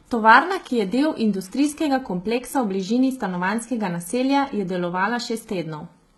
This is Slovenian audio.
Tovarna, ki je del industrijskega kompleksa v bližini stanovanjskega naselja, je delovala šest tednov.